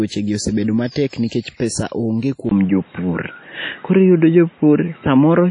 tuochegi osebedo matek nikech pesa[sc] onge kuom jopur. Koro iyudo jopur samoro